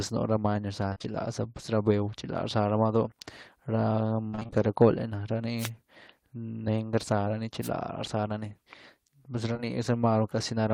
nú do ra many nii rzä txiláz ah pues ra béhew txiláz rzaa rama do’h, rá many caracol eh na, rany neen gá rza ra ni txiñáz rzá ra ni pues rani za máru casi ná ra